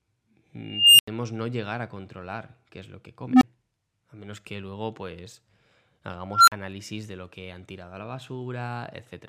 mm, podemos no llegar a controlar qué es lo que comen. A menos que luego, pues, hagamos análisis de lo que han tirado a la basura, etc.